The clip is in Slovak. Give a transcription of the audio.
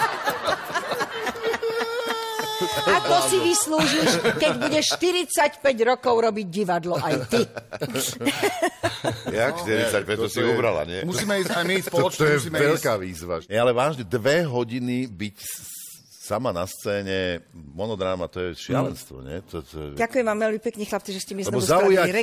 A to si vyslúžiš, keď budeš 45 rokov robiť divadlo aj ty. Jak 45, no, to, si ubrala, nie? Musíme ísť aj my spoločne. To, je veľká výzva. ale vážne, dve hodiny byť sama na scéne, monodráma, to je šialenstvo, nie? To, to... Ďakujem vám veľmi pekne, chlapci, že ste mi znovu zaujať... spravili